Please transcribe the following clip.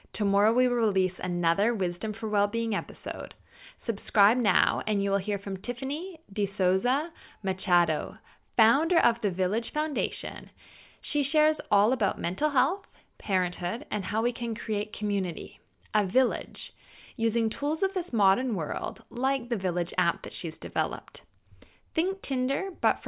tomorrow we will release another Wisdom for Wellbeing episode. Subscribe now, and you will hear from Tiffany Souza Machado, founder of the Village Foundation. She shares all about mental health, parenthood, and how we can create community, a village, using tools of this modern world like the Village app that she's developed. Think Tinder, but